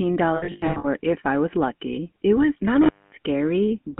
$15 an hour if I was lucky. It was not scary,